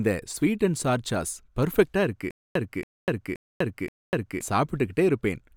இந்த sweet and sour sauce பெர்ஃபெக்டா இருக்கு, நான் சாப்பிட்டுக்கிட்டே இருப்பேன்.